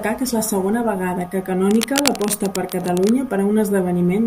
que és la segona vegada que Canonical aposta per Catalunya per a un esdeveniment